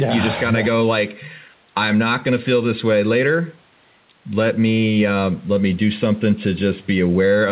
You just kind of yeah. go like, I'm not going to feel this way later let me um, let me do something to just be aware